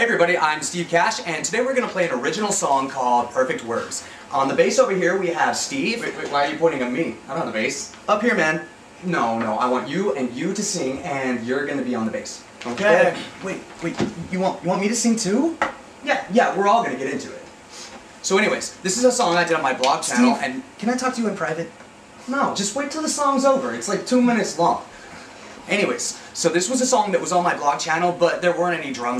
Hey everybody, I'm Steve Cash, and today we're going to play an original song called Perfect Words. On the bass over here, we have Steve. Wait, wait, why are you pointing at me? I'm on the bass. Up here, man. No, no, I want you and you to sing, and you're going to be on the bass. Okay. wait, wait, you want, you want me to sing too? Yeah, yeah, we're all going to get into it. So anyways, this is a song I did on my blog channel, Steve, and... can I talk to you in private? No, just wait till the song's over. It's like two minutes long. Anyways, so this was a song that was on my blog channel, but there weren't any drums